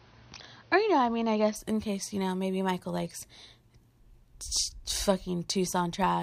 or, you know, I mean, I guess in case, you know, maybe Michael likes fucking Tucson trash